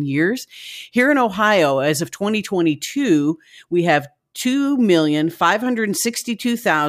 years. Here in Ohio, as of 2022, we have 2,562,550